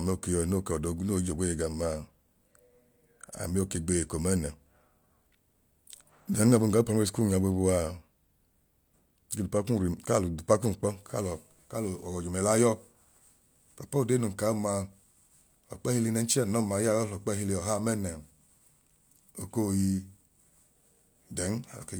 noo ke yọ noo ke odoo noi j'ogweeye gam maa, amio ke gbeyi eko mẹẹnẹ. Then abun ga l'uprimary school kum ya boobu aa nke l'upa kum rim nkaa le d'upa kum kpọ kaa lọ kaa lọọ ọwọ jum ẹla yọọ papa odeenun ka ọmaa ọkpẹhili nẹnchẹ a nlọma ya ẹẹ ohil'ọkpẹhili ọhaa mẹẹnẹn okoo ii then alọ ke